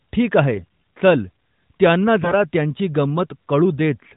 ठीक आहे, चल, त्यांना जरा त्यांची गंमत कळू देच.